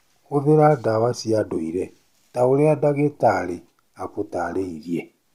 Hũthĩra ndawa cia ndũire ta ũrĩa ndagĩtarĩ akũtaarĩirie.